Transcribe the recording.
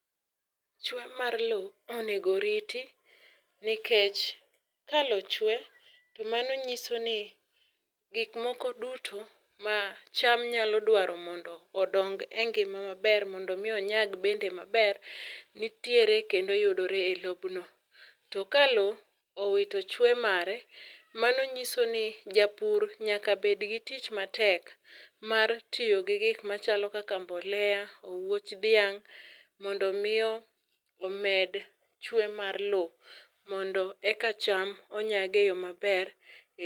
Chwe mar lowo onego riti nikech kalowo chwe tomano nyiso ni gik moko duto ma cham nyal dwaro odong engima maber mondo mi onyag maber, nitiere kendo yudore elobno. To ka loo owito chwe mare mano nyiso ni japur nyaka bed gi tich matek mar tiyo gi gik machalo kaka mbolea ,owuoch dhiang', mondo miyo omed chwe mar lowo mondo eka cham onyagi eyoo maber